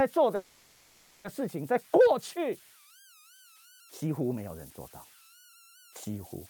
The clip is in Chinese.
在做的事情，在过去几乎没有人做到，几乎。